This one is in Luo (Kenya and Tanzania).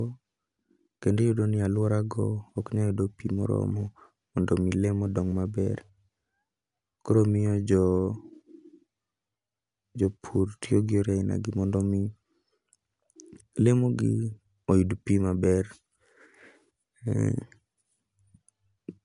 Kendi yudo ni alwora go oknya yudo pi moromo mondo mi lemo odong maber. Koro miyo jo jopur tiyo gi yore aina gi mondo mi lemo gi oyud pi maber.